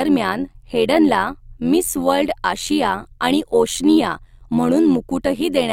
हेडनला 'Miss World आशिया आणि Oceania' म्हणून मुकुटही देण्यात